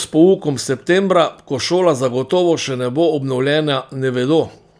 s poukom septembra, ko šola zagotovo še ne bo obnovljena, ne vedo.